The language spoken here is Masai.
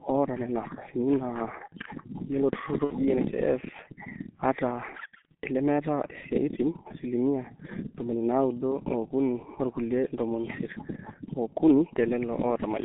oota nena ardasini naa inilo turrur oji NHIF ata ilemeeta isiatin asilimia ntomoni naaudo ookuni orkulie ntomoni isiet ookuni telelo oota imali